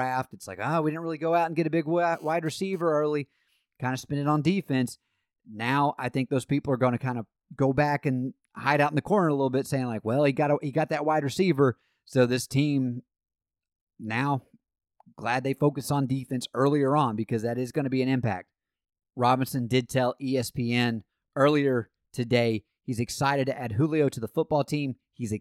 draft. It's like, oh, we didn't really go out and get a big wide receiver early, kind of spend it on defense. Now I think those people are going to kind of go back and hide out in the corner a little bit, saying like, well, he got a, he got that wide receiver, so this team now glad they focus on defense earlier on because that is going to be an impact. Robinson did tell ESPN earlier today he's excited to add Julio to the football team. He's